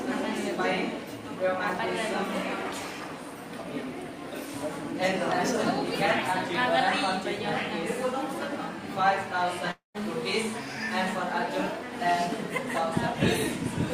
by dramatism, and as a cat, a 5,000 rupees and for Arjun and Bangsa. This